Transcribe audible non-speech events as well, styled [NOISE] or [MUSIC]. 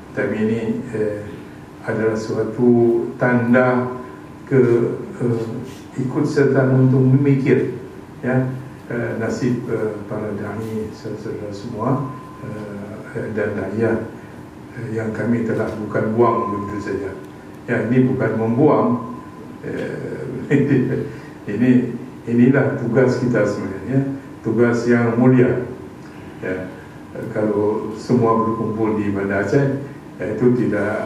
tapi ini eh, adalah suatu tanda ke eh, ikut serta untuk memikir ya eh, nasib eh, para dani saudara semua eh, dan daya yang kami telah bukan buang begitu saja ya ini bukan membuang eh, [LAUGHS] ini inilah tugas kita sebenarnya tugas yang mulia ya kalau semua berkumpul di Bandar Aceh ya, itu tidak